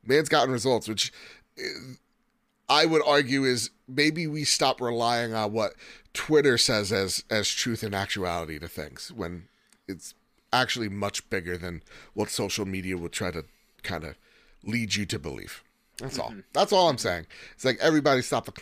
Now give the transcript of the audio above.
man's gotten results, which eh, I would argue is maybe we stop relying on what Twitter says as as truth and actuality to things when it's actually much bigger than what social media will try to kind of lead you to believe. That's mm-hmm. all. That's all I'm saying. It's like everybody stop the